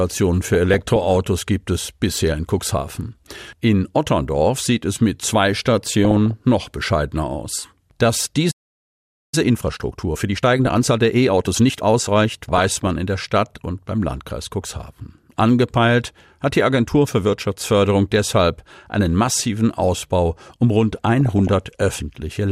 für Elektroautos gibt es bisher in Cuxhaven. In Otterndorf sieht es mit zwei Stationen noch bescheidener aus. Dass diese Infrastruktur für die steigende Anzahl der E-Autos nicht ausreicht, weiß man in der Stadt und beim Landkreis Cuxhaven. Angepeilt hat die Agentur für Wirtschaftsförderung deshalb einen massiven Ausbau um rund 100 öffentliche